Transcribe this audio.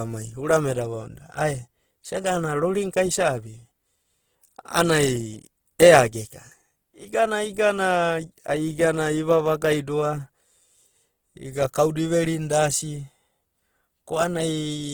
amai urame da ava onida, aena isagana rorinaka isa abia e a’anana ai ea geka. Igana igana ai igana ava vagaidona, kauda iverinda asi, ko a’anana